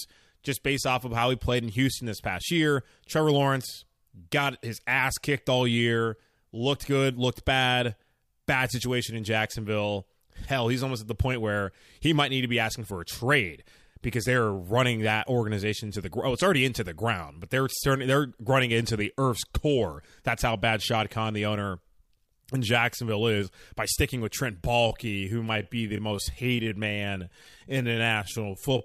just based off of how he played in Houston this past year. Trevor Lawrence got his ass kicked all year, looked good, looked bad, bad situation in Jacksonville. Hell, he's almost at the point where he might need to be asking for a trade because they're running that organization to the ground. Oh, it's already into the ground, but they're starting, they're running into the Earth's core. That's how bad Shad Khan, the owner in Jacksonville, is by sticking with Trent Baalke, who might be the most hated man in the National